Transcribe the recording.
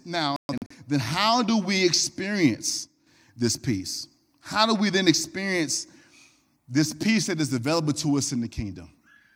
now then, then how do we experience this peace? How do we then experience this peace that is available to us in the kingdom?